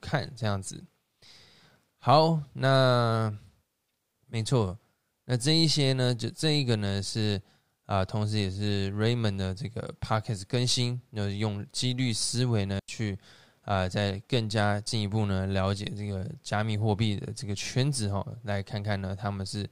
看这样子。好，那没错，那这一些呢，就这一个呢是啊，同时也是 Raymond 的这个 Pockets 更新，那用几率思维呢去啊，再更加进一步呢了解这个加密货币的这个圈子哈，来看看呢他们是。